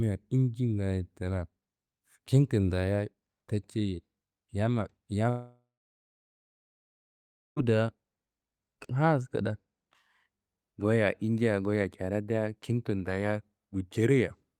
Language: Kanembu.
inji ngaaye dina, kintu dayia tancei, yamma yam da haas kida goyia injia goyia caradia kuntu dayia gucereia